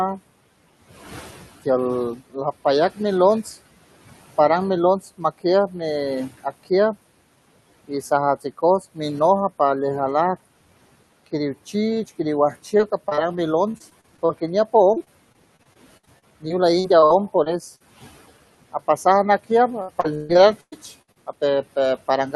tial lopaliatmi lons param milons makier mi akiart y saraticots milnoja parlejaliak kiriej chilj kirij guashieja paralmilons porque ñapo onj niula india omp poreso apasana akiet apaliat chilj aper perparangans